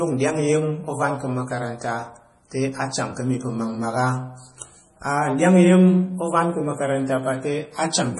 nɗyang ovan ka̱ makarantater achang ka̱ mi pa̱ te achang